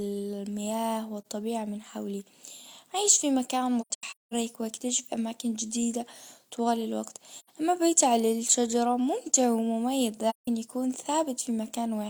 بالمياه والطبيعة من حولي عيش في مكان متحرك وأكتشف اماكن جديدة طوال الوقت أما بيت على الشجرة ممتع ومميز لكن يكون ثابت في مكان واحد